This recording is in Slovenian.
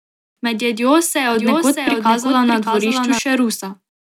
Med jedjo se je od nekod prikazala na dvorišču še rusa.